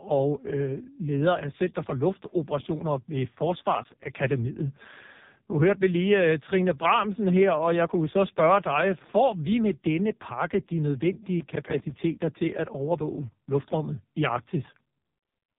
og øh, leder af Center for Luftoperationer ved Forsvarsakademiet. Nu hørte vi lige uh, Trine Bramsen her, og jeg kunne så spørge dig, får vi med denne pakke de nødvendige kapaciteter til at overvåge luftrummet i Arktis?